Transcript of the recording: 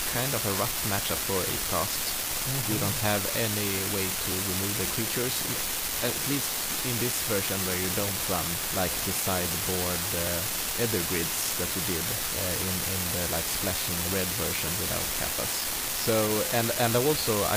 kind of a rough matchup for 8 cast. Mm-hmm. You don't mm-hmm. have any way to remove the creatures at least in this version where you don't run like the sideboard uh, other grids that you did uh, in in the like splashing red version without kappas. So and and also I